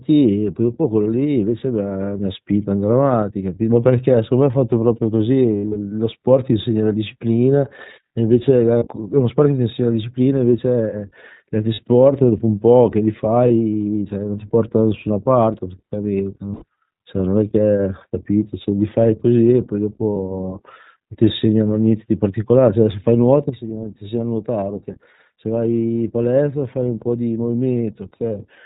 tanti, e poi dopo quello lì invece mi ha, mi ha spinto ad andare avanti, capito? Ma perché secondo me è fatto proprio così, l- lo sport ti insegna la disciplina, e invece la- uno sport che ti insegna la disciplina, invece eh, gli altri sport dopo un po' che li fai, cioè, non ti porta da nessuna parte praticamente, no? Cioè, non è che, capito, se li fai così e poi dopo non ti insegnano niente di particolare, cioè se fai nuoto insegnano- ti insegnano a nuotare, ok? Se vai in palestra fai un po' di movimento, ok?